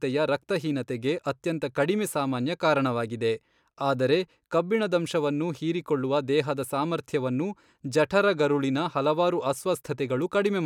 ರಕ್ತಹೀನತೆಗೆ ಅತ್ಯಂತ ಕಡಿಮೆ ಸಾಮಾನ್ಯ ಕಾರಣವಾಗಿದೆ, ಆದರೆ ಕಬ್ಬಿಣದಂಶವನ್ನು ಹೀರಿಕೊಳ್ಳುವ ದೇಹದ ಸಾಮರ್ಥ್ಯವನ್ನು ಜಠರಗರುಳಿನ ಹಲವಾರು ಅಸ್ವಸ್ಥತೆಗಳು ಕಡಿಮೆ